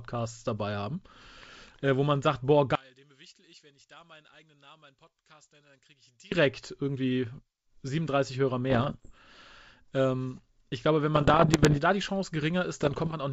Podcasts dabei haben, äh, wo man sagt, boah, geil, den bewichtel ich, wenn ich da meinen eigenen Namen, meinen Podcast nenne, dann kriege ich direkt irgendwie 37 Hörer mehr. Ähm, ich glaube, wenn man da, die, wenn die da die Chance geringer ist, dann kommt man auch